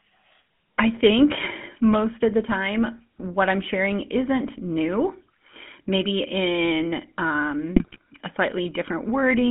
I think most of the time what I'm sharing isn't new. Maybe in um, a slightly different wording.